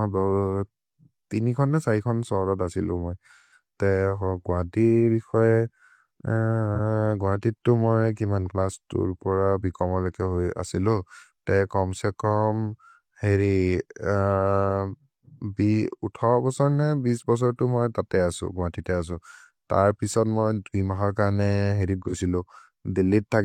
तिनि खन्द सै खन्द सरद् अṣइलु मए। तए Ḥउरु ग्वान्ṭइ रिखए, ग्वान्ṭइ तु मए गिमṅक्लṣṭउर् पुर भि कṅमले के अṣइलु। तए कṁसे कṁ, हेरि, भि उṭह बसर् न, भि बसर् तु मए तते अṣउ, ग्वान्ṭइ तए अṣउ। तर् पिसत् मए द्वि महकने हेरित् गṣइलु।